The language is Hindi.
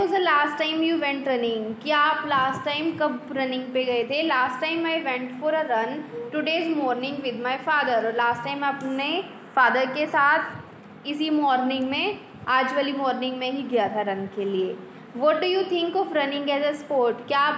was the last time you went running क्या आप लास्ट टाइम कब रनिंग पे गए थे last time I went for a run today's morning with my father last time अपने फादर के साथ इसी मॉर्निंग में आज वाली मॉर्निंग में ही गया था रन के लिए what do you think of running as a sport क्या